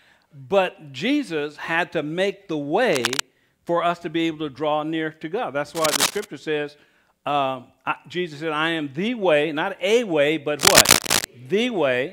But Jesus had to make the way for us to be able to draw near to God. That's why the scripture says, um, I, Jesus said, I am the way, not a way, but what? The way,